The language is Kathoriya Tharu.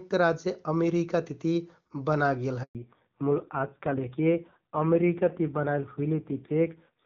राज्य अमेरिका तिति बनागेल है मुल आजकाल यहके अमेरिका ति बनाइल हुइलेति फेक